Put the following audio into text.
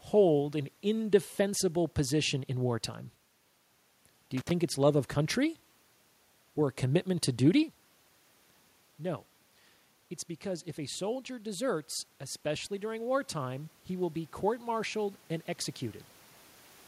hold an indefensible position in wartime? Do think it's love of country or a commitment to duty? No. It's because if a soldier deserts, especially during wartime, he will be court martialed and executed.